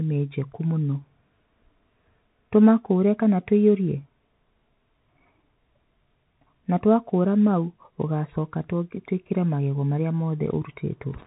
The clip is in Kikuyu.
nĩmenjeku mũno, tũmakũre kana tũihũrie?na twakũra mau ũgacoka twĩkĩre magego marĩa mothe ũrĩtĩtwo.''